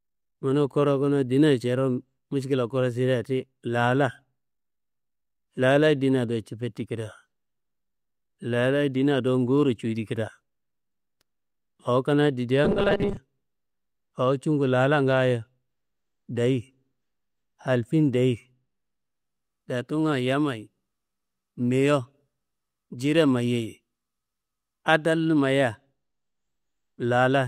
Mana kura kanaa ndina curon miškila kura sire ti lala, lalayi ndina dowo cifetti keda, lalayi ndina do ngawuro cuwudi keda. Awo kanaa didia ngla di, awo cungu lala ngaayo dayi. Hal fin dayi? Dattunga yammayi meyo jire mayiyei, adal maya lala